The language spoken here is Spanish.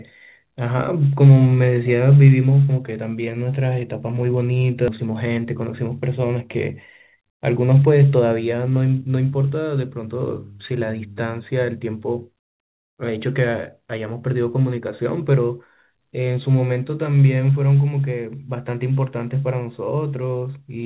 ajá, como me decía, vivimos como que también nuestras etapas muy bonitas, conocimos gente, conocimos personas que algunos pues todavía no, im- no importa de pronto si la distancia, el tiempo ha hecho que ha- hayamos perdido comunicación, pero en su momento también fueron como que bastante importantes para nosotros